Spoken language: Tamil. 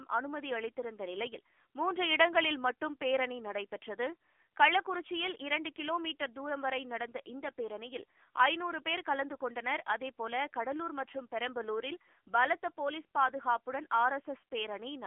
அனுமதி அளித்திருந்த நிலையில் மூன்று இடங்களில் மட்டும் பேரணி நடைபெற்றது கள்ளக்குறிச்சியில் இரண்டு கிலோமீட்டர் தூரம் வரை நடந்த இந்த பேரணியில் ஐநூறு பேர் கலந்து கொண்டனர் அதேபோல கடலூர் மற்றும் பெரம்பலூரில் பலத்த போலீஸ் பாதுகாப்புடன் ஆர்எஸ்எஸ் பேரணி